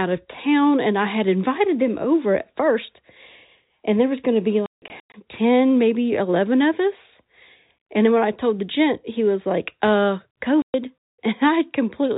out of town, and I had invited them over at first. And there was going to be like 10, maybe 11 of us. And then when I told the gent, he was like, uh, COVID. And I had completely